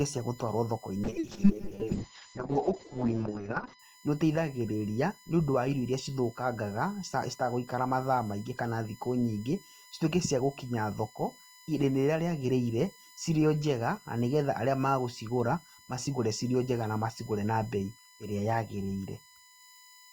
cia gũtwarwo thoko-inĩ ihinda-inĩ rĩu. Naguo ũkui mwega, nĩ ũteithagĩrĩria, nĩ ũndũ wa irio irĩa cithũkangaga, citagũikara mathaa maingĩ kana thikũ nyingĩ, cituĩke cia gũkinya thoko, ihinda-inĩ rĩrĩa rĩagĩrĩire, cirĩ o njega. Na nĩgetha arĩa magũcigũra, macigũre cirĩ o njega na macigũre na mbei ĩrĩa yagĩrĩire.